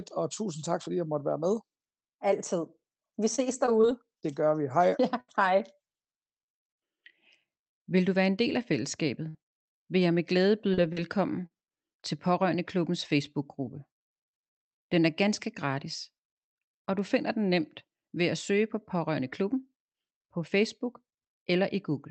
og tusind tak, fordi jeg måtte være med. Altid. Vi ses derude. Det gør vi. Hej. Ja, hej. Vil du være en del af fællesskabet, vil jeg med glæde byde dig velkommen til Pårørende Klubbens Facebook-gruppe. Den er ganske gratis, og du finder den nemt ved at søge på Pårørende Klubben på Facebook eller i Google.